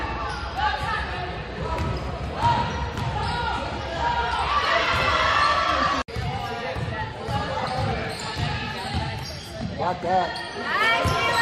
Not that.